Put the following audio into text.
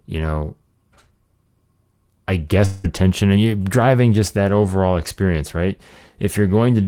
you know, I guess retention, and you driving just that overall experience, right? If you're going to